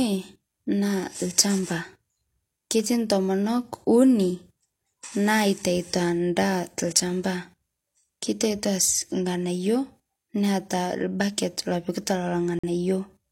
naa olchamba , ketii ntomonok uni naitayuto endaa tolchamba kitayuto irng'anayio neeta orbaket opikita lelo ng'anayio.